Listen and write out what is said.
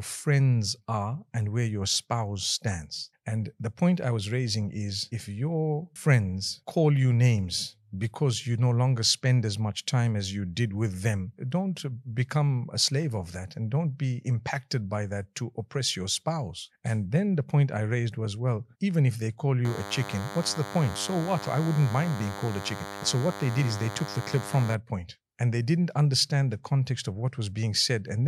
friends are and where your spouse stands. And the point I was raising is if your friends call you names, because you no longer spend as much time as you did with them. Don't become a slave of that and don't be impacted by that to oppress your spouse. And then the point I raised was well, even if they call you a chicken, what's the point? So what? I wouldn't mind being called a chicken. So what they did is they took the clip from that point and they didn't understand the context of what was being said. And